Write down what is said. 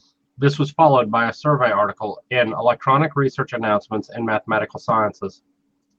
This was followed by a survey article in Electronic Research Announcements in Mathematical Sciences.